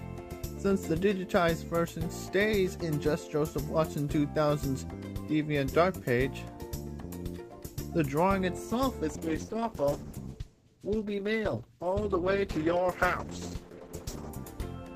Since the digitized version stays in just Joseph Watson 2000's DeviantArt page, the drawing itself is based off of will be mailed all the way to your house.